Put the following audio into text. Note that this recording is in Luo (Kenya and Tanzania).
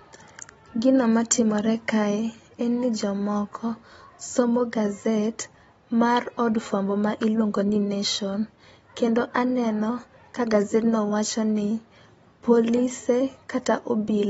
Gino matimore kae en ni jomoko somo gazet mar od fwambo ma iluongo ni Nation. Kendo aneno ka gazedno wacho ni polise kata obila